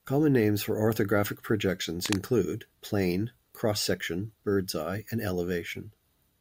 Common names for orthographic projections include plane, cross-section, bird's-eye, and elevation.